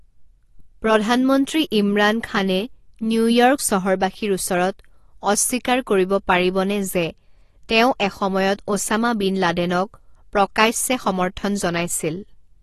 প্ৰধানমন্ত্ৰী ইমৰান খানে নিউয়ৰ্ক চহৰবাসীৰ ওচৰত অস্বীকাৰ কৰিব পাৰিবনে যে তেওঁ এসময়ত অ ছামা বিন লাডেনক প্ৰকাশ্যে সমৰ্থন জনাইছিল?